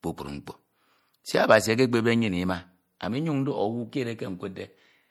kpukpru mkpo sok Abasi ekpepde nnyin ima, ami nnyin ọdọkhọ owu kied eke nkudde